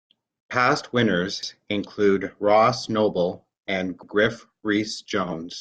Past winners include Ross Noble and Griff Rhys Jones.